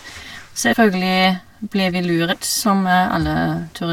Selvfølgelig ble vi lurt, som alle